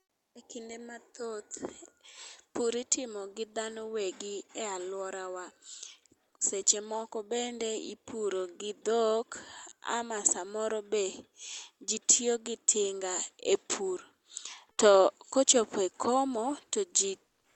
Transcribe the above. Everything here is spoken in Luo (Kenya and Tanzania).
E kinde mathoth pur itimo gi dhano wegi e aluorawa. Seche moko bende ipuro gi dhok ama samoro be jii tiyo gi tinga e pur. To kochope komo to jii